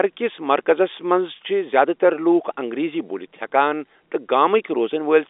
شہرکس مرکزس منٛز چھِ زیٛادٕ تر لوٗکھ انگریٖزۍ بولِتھ ہٮ۪کان تہ گامٕکۍ روزن وٲلۍ